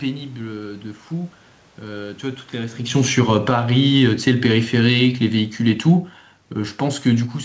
pénible euh, de fou. Euh, tu vois, toutes les restrictions sur euh, Paris, euh, tu sais, le périphérique, les véhicules et tout. euh, je pense que du coup, c'est un,